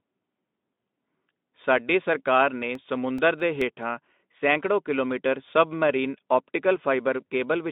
ਸਾਡੀ ਸਰਕਾਰ ਨੇ ਸਮੁੰਦਰ ਦੇ ਹੇਠਾਂ ਸੈਂਕੜੋ kilometre submarine optical fibre cable